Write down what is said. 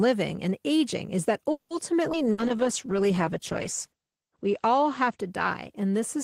living and aging is that ultimately none of us really have a choice. We all have to die, and this is